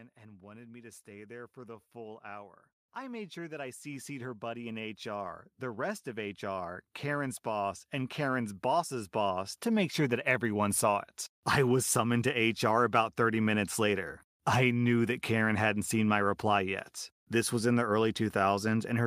and wanted me to stay there for the full hour. I made sure that I CC'd her buddy in HR, the rest of HR, Karen's boss, and Karen's boss's boss to make sure that everyone saw it. I was summoned to HR about 30 minutes later. I knew that Karen hadn't seen my reply yet. This was in the early 2000s, and her